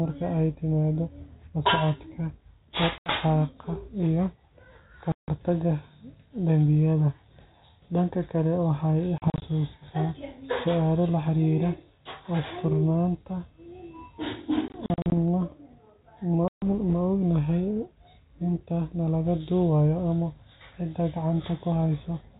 marka ay timaado la socodka dhaqdhaqaaqa iyo ka hortagga dambiyada. Dhanka kale, waxay i xasuusisaa su’aalo la xiriira asturnaanta: ma ognahay inta nalaga duubayo ama cidda gacanta ku haysa